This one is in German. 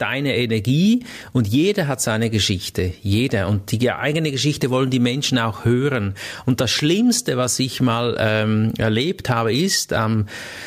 deine Energie und jeder hat seine Geschichte, jeder. Und die eigene Geschichte wollen die Menschen auch hören. Und das Schlimmste, was ich mal ähm, erlebt habe, ist am